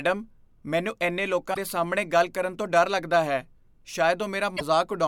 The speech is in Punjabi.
ਮੈਡਮ, ਮੈਨੂੰ ਇੰਨੇ ਲੋਕਾਂ ਦੇ ਸਾਹਮਣੇ ਗੱਲ ਕਰਨ ਤੋਂ ਡਰ ਲੱਗਦਾ ਹੈ। ਸ਼ਾਇਦ ਉਹ ਮੇਰਾ ਮਜ਼ਾਕ